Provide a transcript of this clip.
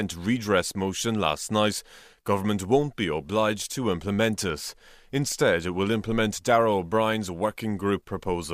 redress motion last night, government won't be obliged to implement it. Instead, it will implement Darragh O'Brien's working group proposal.